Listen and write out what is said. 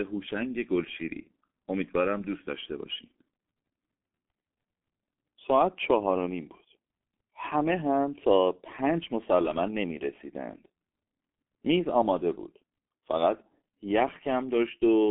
هوشنگ گلشیری امیدوارم دوست داشته باشین ساعت چهار و نیم بود همه هم تا پنج مسلما نمی رسیدند میز آماده بود فقط یخ کم داشت و